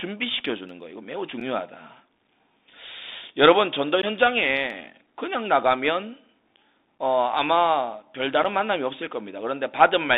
준비시켜 주는 거예요. 매우 중요하다. 여러분 전도 현장에 그냥 나가면 어, 아마 별다른 만남이 없을 겁니다. 그런데 받은